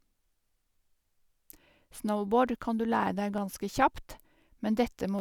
Snowboard kan du lære deg ganske kjapt, men dette må